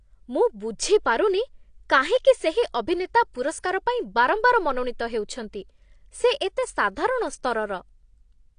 ମୁଁ ବୁଝିପାରୁନି କାହିଁକି ସେହି ଅଭିନେତା ପୁରସ୍କାର ପାଇଁ ବାରମ୍ବାର ମନୋନୀତ ହେଉଛନ୍ତି। ସେ ଏତେ ସାଧାରଣ ସ୍ତରର।